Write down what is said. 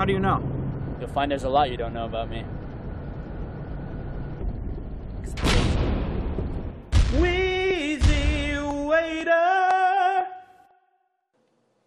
How do you know? You'll find there's a lot you don't know about me. Wheezy waiter!